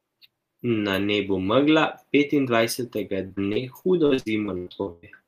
Na nebu megla petindvajsetega dne hudo zimo napove.